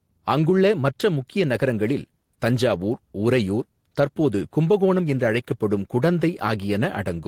அங்குள்ள மற்ற முக்கிய நகரங்களில் தஞ்சாவூர், உறையூர், தற்போது கும்பகோணம் என்று அழைக்கப்படும் குடந்தை ஆகியன அடங்கும்.